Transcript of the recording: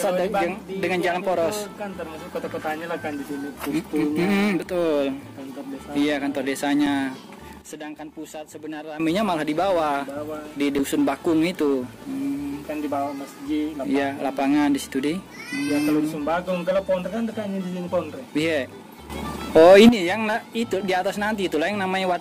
de di, di, dengan di, jalan poros. Kantor kota-kotanya lah kan di sini. -hmm, betul. Kantor desa. Iya, kantor desanya sedangkan pusat sebenarnya ramenya malah di bawah, di, bawah. di dusun Bakung itu hmm. kan di bawah masjid lapangan. ya lapangan di situ deh hmm. ya kalau hmm. dusun Bakung kalau pondre kan dekatnya di sini pondre iya yeah. oh ini yang itu di atas nanti itulah yang namanya